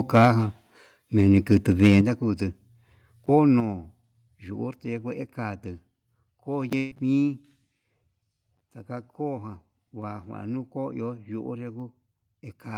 ka'a minikutu ndingue kutu kono'o yo yerkue katuu, ko'o yee njuin taka ko'o ján huajua nuu koi yuu onrego nikante